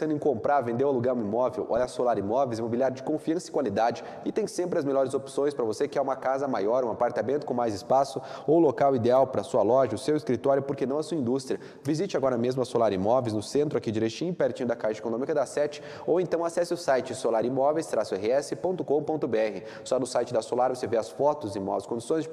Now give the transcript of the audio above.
em comprar, vender ou alugar um imóvel. Olha a Solar Imóveis, imobiliário de confiança e qualidade e tem sempre as melhores opções para você que é uma casa maior, um apartamento com mais espaço ou local ideal para sua loja, o seu escritório, porque não a sua indústria. Visite agora mesmo a Solar Imóveis no centro aqui direitinho, pertinho da Caixa Econômica da Sete, ou então acesse o site solarimóveis-rs.com.br. Só no site da Solar você vê as fotos, imóveis, condições de